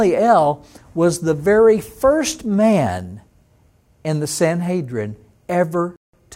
Gamliel was the very first man in the Sanhedrin ever